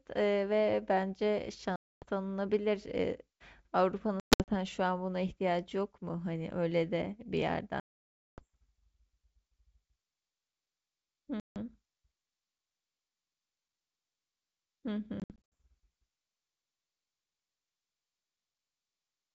e, ve bence şans tanınabilir. E, Avrupa'nın zaten şu an buna ihtiyacı yok mu? Hani öyle de bir yerden. Hı hı, hı hı,